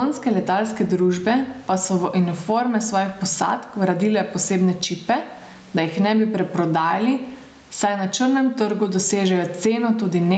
Japonske letalske družbe pa so v uniforme svojih posadk vgradile posebne čipe, da jih ne bi preprodajali, saj na črnem trgu dosežejo ceno tudi